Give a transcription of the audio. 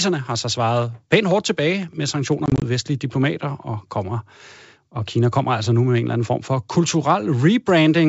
har så svaret pænt hårdt tilbage med sanktioner mod vestlige diplomater og kommer og Kina kommer altså nu med en eller anden form for kulturel rebranding,